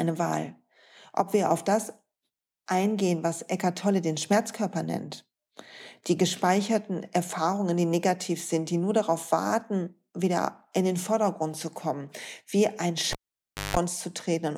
eine Wahl ob wir auf das eingehen, was Eckart Tolle den Schmerzkörper nennt. Die gespeicherten Erfahrungen, die negativ sind, die nur darauf warten, wieder in den Vordergrund zu kommen, wie ein Schatten uns zu treten und